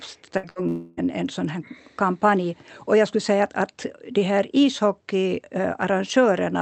sätta igång en, en sån här kampanj. Och jag skulle säga att, att de här ishockeyarrangörerna